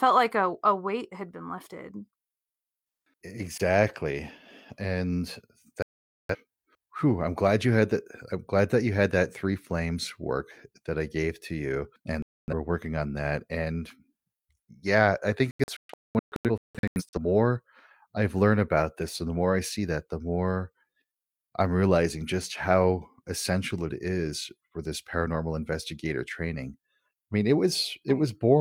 felt like a, a weight had been lifted exactly and who i'm glad you had that i'm glad that you had that three flames work that i gave to you and were working on that and yeah i think it's one of the critical things the more i've learned about this and the more i see that the more I'm realizing just how essential it is for this paranormal investigator training. I mean, it was it was